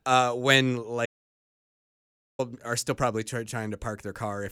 uh, when like people are still probably try- trying to park their car if